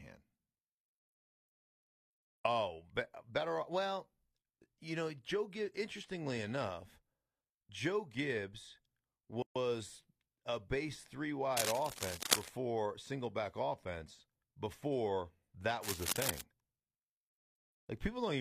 Oh, be- better. Well, you know, Joe Gibbs. Interestingly enough Joe Gibbs was a base three wide offense before single back offense before that was a thing. Like people don't